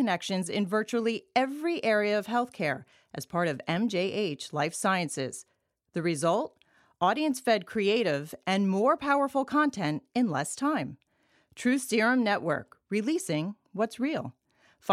connections in virtually every area of healthcare as part of MJH Life Sciences. The result? Audience fed creative and more powerful content in less time. True Serum Network, releasing what's real.